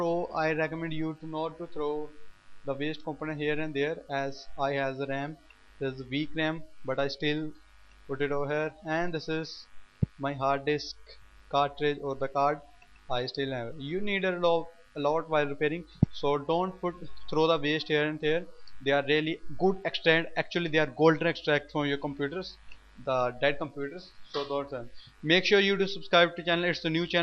throw I recommend you to not to throw the waste component here and there as I has a RAM this is weak RAM but I still put it over here and this is my hard disk cartridge or the card I still have you need a lot a lot while repairing so don't put throw the waste here and there they are really good extract actually they are golden extract from your computers the dead computers so that's make sure you do subscribe to channel it's a new